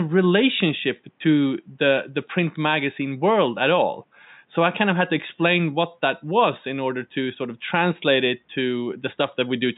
of relationship to the the print magazine world at all. So I kind of had to explain what that was in order to sort of translate it to the stuff that we do